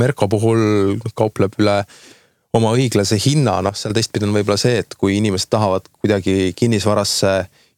Merko puhul kaupleb üle oma õiglase hinna, noh seal teistpidi on võib-olla see, et kui inimesed tahavad kuidagi kinnisvarasse